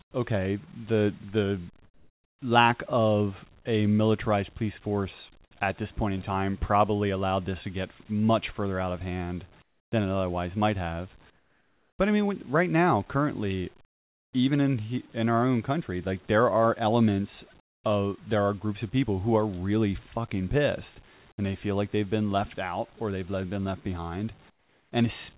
okay, the the lack of a militarized police force at this point in time probably allowed this to get much further out of hand than it otherwise might have. But I mean, right now, currently, even in in our own country, like there are elements of there are groups of people who are really fucking pissed, and they feel like they've been left out or they've been left behind, and